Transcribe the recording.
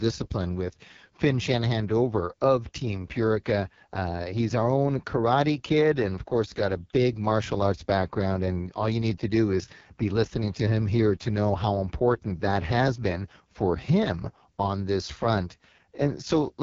discipline with Finn Shanahan Dover of Team Purica. Uh, he's our own karate kid and, of course, got a big martial arts background. And all you need to do is be listening to him here to know how important that has been for him on this front. And so